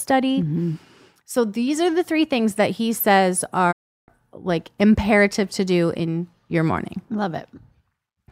study. Mm-hmm. So these are the three things that he says are like imperative to do in your morning. Love it.